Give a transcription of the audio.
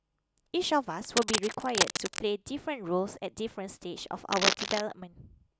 each of us will be required to play different roles at different stages of our development